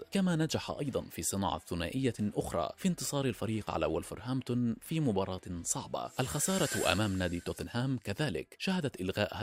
كما نجح أيضا في صناعة ثنائية أخرى في انتصار الفريق على وولفرهامبتون في مباراة صعبة الخسارة أمام نادي توتنهام كذلك شهدت إلغاء